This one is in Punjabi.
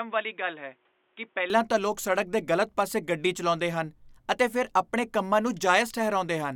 ਵਾਲੀ ਗੱਲ ਹੈ ਕਿ ਪਹਿਲਾਂ ਤਾਂ ਲੋਕ ਸੜਕ ਦੇ ਗਲਤ ਪਾਸੇ ਗੱਡੀ ਚਲਾਉਂਦੇ ਹਨ ਅਤੇ ਫਿਰ ਆਪਣੇ ਕੰਮਾਂ ਨੂੰ ਜਾਇਜ਼ ਠਹਿਰਾਉਂਦੇ ਹਨ।